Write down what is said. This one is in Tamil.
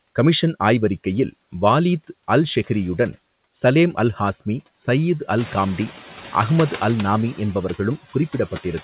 கமிஷன் ஆய்வறிக்கையில் வாலீத் அல்ஷெஹ்ரியுடன், Salem Alhazmi, Saeed Alghamdi, Ahmed Alnami, என்பவர்களும் குறிப்பிடப்பட்டிருக்கிறார்கள்.